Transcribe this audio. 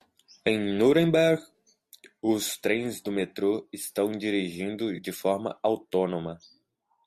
Em Nuremberg, os trens do metrô estão dirigindo de forma autônoma.